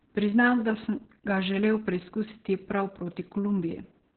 Priznam, da sem ga želel preizkusiti prav proti Kolumbiji.